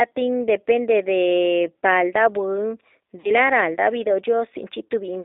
depende de paldah bwín delah rahaldah bido´h dhxiózin chxí tuhubin